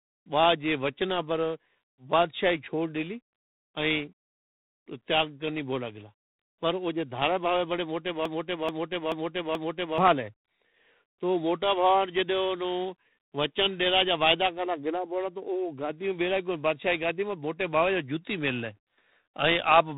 ما نی وچناں پر بادشاہی چھوڑ لی پر تو موٹا بھائی جو وعدا کرلا وچن کرے گیلا تو او گادی ماں موٹے باوے جی جوتی پڑلے ائیں آپ